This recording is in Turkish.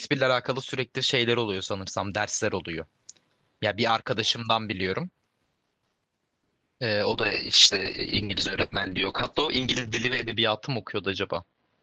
alakalı sürekli şeyler oluyor sanırsam. Dersler oluyor. Ya bir arkadaşımdan biliyorum. E, o da işte İngiliz öğretmenliği yok. Hatta o İngiliz dili ve edebiyatı mı okuyordu acaba?